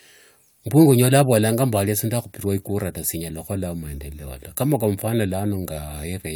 mbunge onyolanga avolanga alia sindakhakhupirua ikura ta. maendeleo ta. Kama kwa mfano nga ayeria